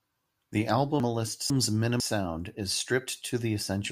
The album's minimalist sound is stripped to the essentials: